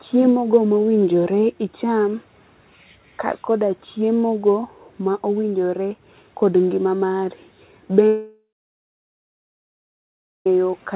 chiemo go mowinjore icham koda chiemo go mo owinjore kod ngima mari. Bende eng'eyo